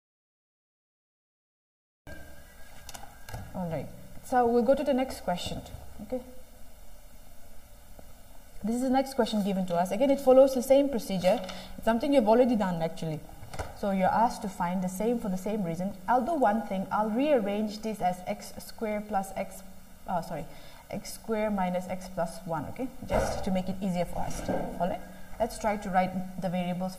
all right. So we'll go to the next question. Okay. This is the next question given to us. Again, it follows the same procedure. It's something you've already done actually. So you're asked to find the same for the same reason. I'll do one thing. I'll rearrange this as x squared plus x, oh, sorry, x squared minus x plus 1, okay? Just to make it easier for us. To, all right? Let's try to write the variables